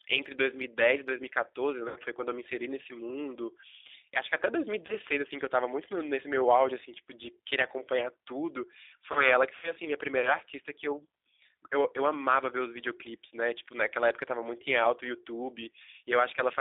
entre 2010 e 2014, né? Que foi quando eu me inseri nesse mundo. Eu acho que até 2016, assim, que eu tava muito no- nesse meu auge, assim, tipo, de querer acompanhar tudo. Foi ela que assim, minha primeira artista que eu eu, eu amava ver os videoclipes, né? Tipo, naquela época tava muito em alta o YouTube, e eu acho que ela